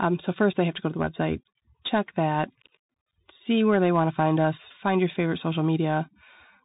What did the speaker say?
Um, so first, they have to go to the website, check that, see where they want to find us, find your favorite social media,